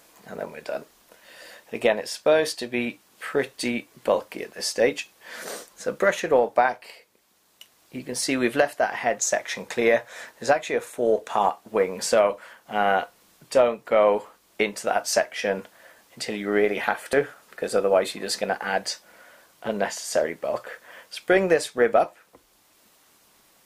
and then we're done. Again it's supposed to be pretty bulky at this stage so brush it all back you can see we've left that head section clear. There's actually a four part wing so uh, don't go into that section until you really have to because otherwise you're just going to add unnecessary bulk. Let's bring this rib up,